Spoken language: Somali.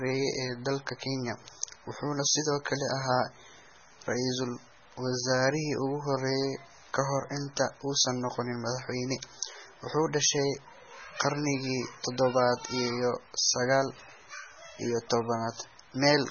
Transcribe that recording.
horreeyay ee dalka Kenya, wuxuuna sidoo kale ahaa ra’iisul wasaarihii ugu horreeyay ka hor inta uusan noqon madaxweyne. Wuxuu dhashay qarnigii tobnaad iyo sagaal iyo tobnaad meel